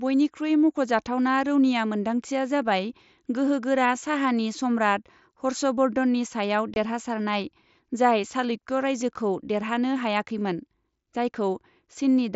बयनिख्रुइ मख'जाथावना रौनिया मोन्दांथिया जाबाय गोहो गोरा साहानि सम्राट हर्ष वर्धननि सायाव देरहासारनाय, जाय चालुक्य रायजोखौ देरहानो हायाखैमोन, जायखौ चिननि